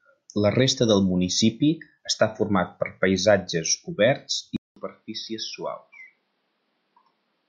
La resta del municipi està format per paisatges oberts i superfícies suaus.